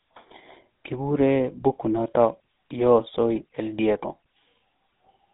Kikikure buku noto " Yo Soy El Diego",